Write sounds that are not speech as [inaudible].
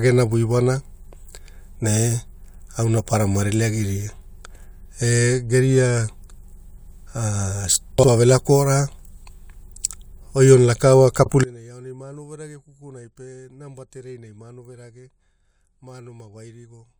genvu iwana ne auna para marele agiria e geria [hesitation] stoa vela kora oi ono laka oa kapulenai pe mano verage kukunai pe namba terei nai mano verae manoma wairigo